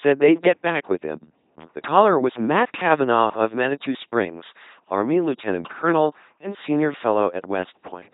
said they'd get back with him. The caller was Matt Kavanaugh of Manitou Springs, Army Lieutenant Colonel and Senior Fellow at West Point.